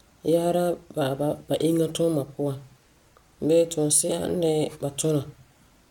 yɛsera ba inŋa tuuma puan bii tuunse'ere n de ba lagum tuna